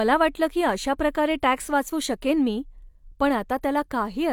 मला वाटलं की अशा प्रकारे टॅक्स वाचवू शकेन मी, पण आता त्याला काही